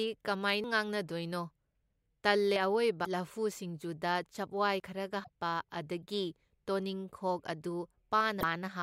ꯀꯃꯥꯏꯅ ꯉꯥꯡꯅꯗꯣꯏꯅꯣ, ꯇꯜꯂꯦ ꯑꯑꯣꯏꯕ ꯂꯐꯨ ꯁꯤꯡꯖꯨꯗ ꯆꯞꯋꯥꯏ ꯈꯔꯒ ꯍꯥꯞꯄ, ꯑꯗꯒꯤ ꯇꯣꯅꯤꯡꯈꯣꯛ ꯑꯗꯨ ꯄꯥꯅ ꯄꯥꯅ